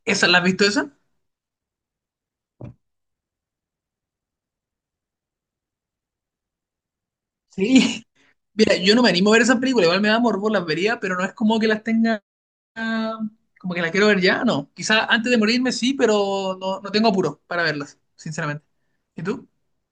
¿esa la has visto esa? Sí. Mira, yo no me animo a ver esa película, igual me da morbo, las vería, pero no es como que las tenga, ah, como que las quiero ver ya, no. Quizá antes de morirme sí, pero no, no tengo apuro para verlas, sinceramente. ¿Y tú?